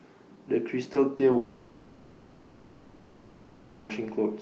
the crystal clear washing clothes